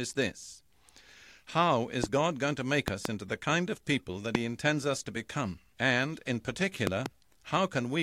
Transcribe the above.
is this How is God going to make us into the kind of people that He intends us to become? And, in particular, how can we